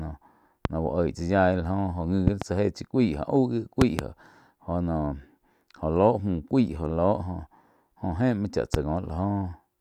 noh ná uh oig tsá yaí óh ngi gi tsá éh chí cuaí óh aúg gi cuái jó noh jó lóh múh cuái jó ló joh jó éh muo chá tsá có áh jóh.